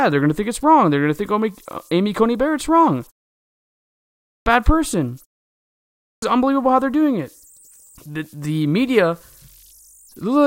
They're going to think it's wrong. They're going to think Amy, uh, Amy Coney Barrett's wrong. That bad person. is unbelievable how they're doing it. The, the media,